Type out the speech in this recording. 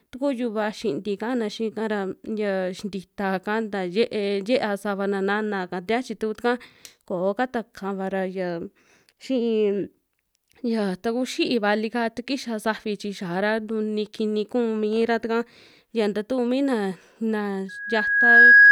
Tuku yuva xinti kana xiika ra, ya xintita'ka nta ye'e, ye'ea sava nanaka ta xiachi tau taka koo kata'ka vara ya xii ya takuu xi'i vali kaa, ta kixa safi chi xiara nuni kini ku'u mira taka, ya ta tu'u miina na yata